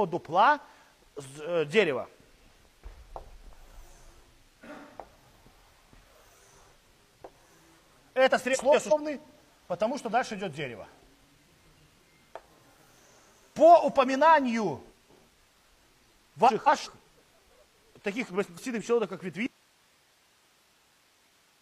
дупла э, дерева. Это срез условный, потому что дальше идет дерево. По упоминанию ваших таких маститых человек, как Витвицкий